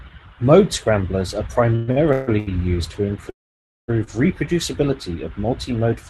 Mode scramblers are primarily used to improve reproducibility of multimode